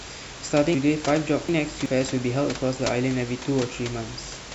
starting next Tuesday five job fairs will be held across the island every two or three months